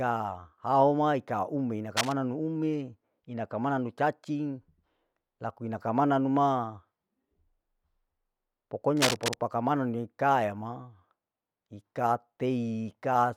au maika ume ina kamanu ume, ina kamananu cacing, laku ina kamananu ma pokonya rupa rupa kamananu ni kaema, pokonya rupa rupa kamananu ikaeka ma. mika teikas